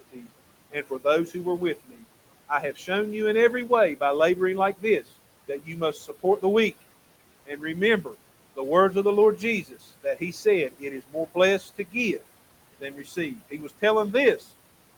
and for those who were with me. I have shown you in every way by laboring like this that you must support the weak. And remember the words of the Lord Jesus that he said, It is more blessed to give than receive. He was telling this